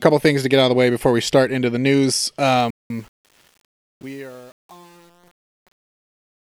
couple things to get out of the way before we start into the news. Um, we are on a bunch of different podcast